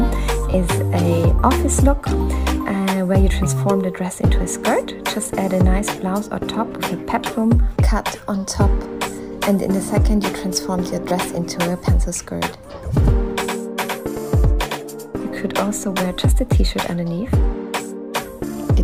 is a office look uh, where you transform the dress into a skirt. Just add a nice blouse or top with a peplum cut on top and in the second you transform your dress into a pencil skirt. You could also wear just a t-shirt underneath. The